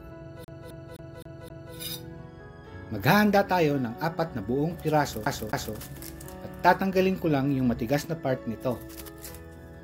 Maghahanda tayo ng apat na buong piraso at tatanggalin ko lang yung matigas na part nito